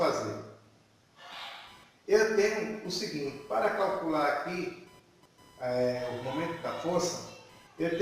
fazer. Eu tenho o seguinte, para calcular aqui é, o momento da força, eu